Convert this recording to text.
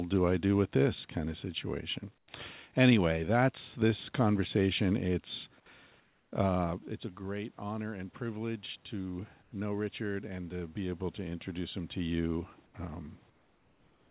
do I do with this kind of situation. Anyway, that's this conversation. It's uh, it's a great honor and privilege to know Richard and to be able to introduce him to you. Um,